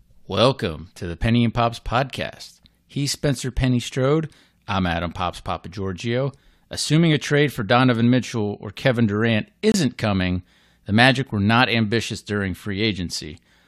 Welcome to the Penny and Pops podcast. He's Spencer Penny Strode. I'm Adam Pops Papa Giorgio. Assuming a trade for Donovan Mitchell or Kevin Durant isn't coming, the Magic were not ambitious during free agency.